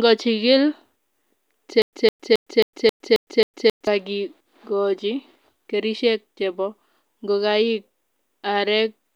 Ingochigil kokagigochi kerichek chebo ngokaik arek